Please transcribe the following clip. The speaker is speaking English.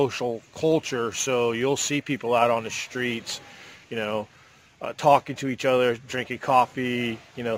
social culture. So you'll see people out on the streets, you know, uh, talking to each other, drinking coffee, you know,